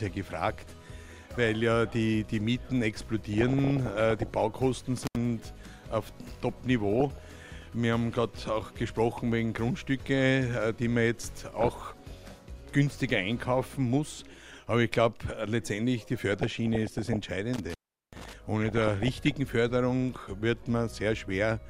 sehr gefragt, weil ja die, die Mieten explodieren, äh, die Baukosten sind auf Top-Niveau. Wir haben gerade auch gesprochen wegen Grundstücke, äh, die man jetzt auch günstiger einkaufen muss. Aber ich glaube, letztendlich die Förderschiene ist das Entscheidende. Ohne der richtigen Förderung wird man sehr schwer